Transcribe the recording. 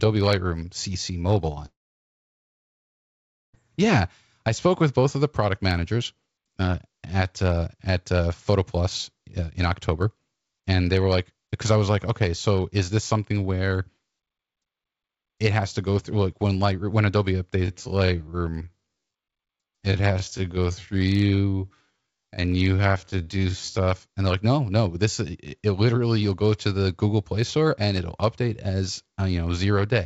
Adobe Lightroom CC Mobile on yeah, I spoke with both of the product managers uh, at uh, at uh, PhotoPlus in October, and they were like, because I was like, okay, so is this something where it has to go through like when light when Adobe updates Lightroom, it has to go through you and you have to do stuff and they're like no no this it, it literally you'll go to the Google Play Store and it'll update as uh, you know zero day,